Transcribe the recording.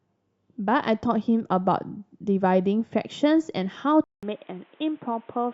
but I taught him about dividing fractions and how to make an improper